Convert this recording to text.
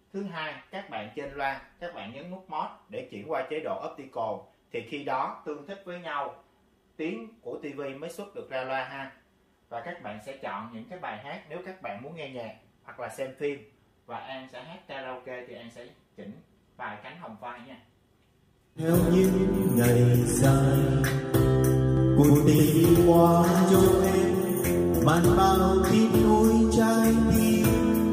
thứ hai các bạn trên loa các bạn nhấn nút mod để chuyển qua chế độ optical thì khi đó tương thích với nhau tiếng của TV mới xuất được ra loa ha và các bạn sẽ chọn những cái bài hát nếu các bạn muốn nghe nhạc hoặc là xem phim và An sẽ hát karaoke thì An sẽ chỉnh vài cánh hồng vai nha theo những ngày dài cuộc tình đi qua trong em màn bao tin vui trái tim